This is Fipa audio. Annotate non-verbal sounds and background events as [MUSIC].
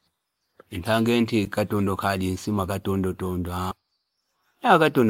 ntange inti katondo inkalya insima katondota [NOISE] [HESITATION] yani katondo